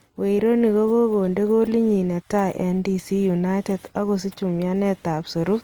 Wayne Rooney kokonde goalit nyin netai eng DC United okosich umianet tab serut.